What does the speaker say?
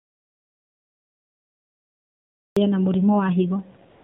gũthĩa na mũrimũ wa higo.